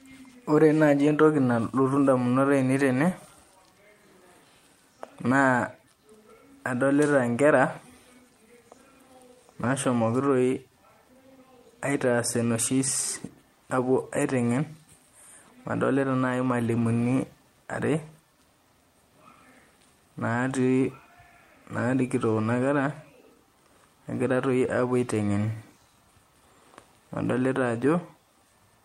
Ore naji entoki nalotu indamunot ainei tene, naa adolita nkera, nashomoki toi aitaas enoshi apuo aiteng'en, adolita nai imalimuni are, natii narikito kuna kera, negira toi apuo aiteng'en. Nadolita ajo,